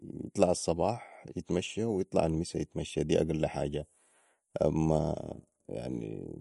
يطلع الصباح يتمشي ويطلع المساء يتمشي دي اقل حاجه وبتتراوح